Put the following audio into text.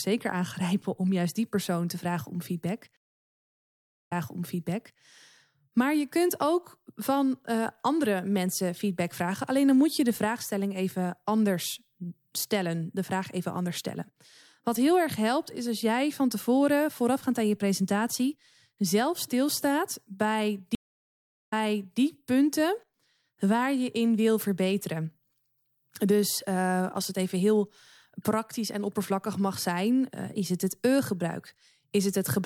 zeker aangrijpen om juist die persoon te vragen om feedback. Maar je kunt ook van eh, andere mensen feedback vragen. Alleen dan moet je de vraagstelling even anders stellen. De vraag even anders stellen. Wat heel erg helpt, is als jij van tevoren, voorafgaand aan je presentatie, zelf stilstaat bij die punten waar je in wil verbeteren. Dus eh, als het even heel praktisch en oppervlakkig mag zijn, eh, is het het e-gebruik. Is het het